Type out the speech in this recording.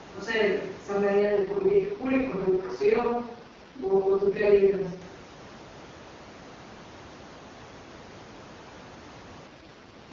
No sé, quizás medidas de políticas públicas o educación, o, o tú qué harías?